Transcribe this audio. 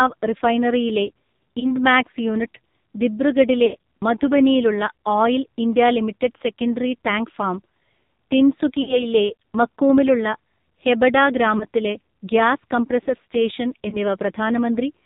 റിഫൈനറിയിലെ Indmax unit, ദിബ്രുഗഢിലെ മധുബനിയിലുള്ള oil India limited secondary tank farm, തിൻസുകിയയിലെ മക്കൂമിലുള്ള ഹെബഡ ഗ്രാമത്തിലെ ഗ്യാസ് കംപ്രസര്‍ സ്റ്റേഷന്‍ എന്നിവ പ്രധാനമന്ത്രി